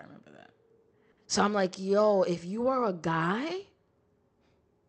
I remember that. So I'm like, yo, if you are a guy,